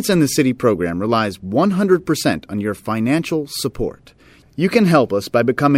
in the City program relies 100% on your financial support. You can help us by becoming